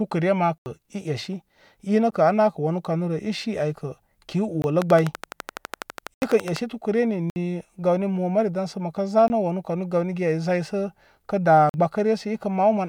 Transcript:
tukəre makəl ishi i nəkə a nakə wanurə i shi aykə kə i olə gbəy ikə e shi tukəre ninni gawni mo mari daŋsə məkə zanə wanə kənə gawni giya sə kə da gbəkəre sə kə da gbəkəre sə i maw man